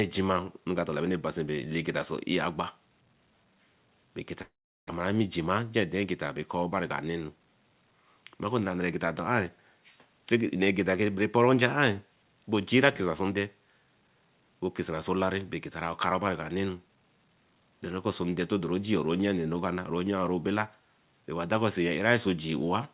jimejima nkadala anu rekebere egba. Egeta refiyamammi jima gengeta be ker obari wanenu maku mar gengeta jama eh nnegeta re poro njiaaye bojira kinasunde bo kesan sey solare carey obari wanenu bey tora jie ro yan anu reokana royan ame rebayla, ewa daa ke seē rice